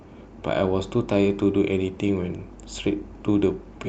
but I was too tired to do anything went straight to do